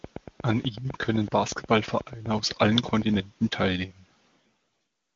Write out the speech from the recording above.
An ihm können Basketballvereine aus allen Kontinenten teilnehmen.